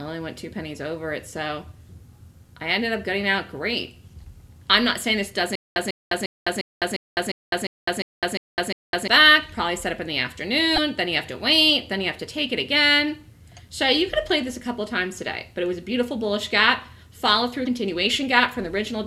I only went two pennies over it, so I ended up getting out great. I'm not saying this doesn't back, probably set up in the afternoon, then you have to wait, then you have to take it again. So you could have played this a couple times today, but it was a beautiful bullish gap, follow through continuation gap from the original